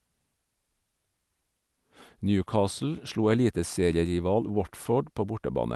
Newcastle slo eliteserierival Watford på bortebane.